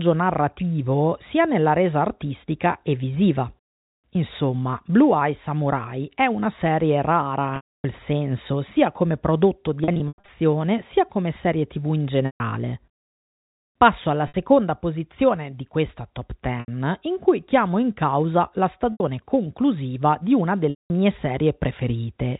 narrativo sia nella resa artistica e visiva. Insomma, Blue Eye Samurai è una serie rara quel senso, sia come prodotto di animazione sia come serie tv in generale. Passo alla seconda posizione di questa top 10 in cui chiamo in causa la stagione conclusiva di una delle mie serie preferite,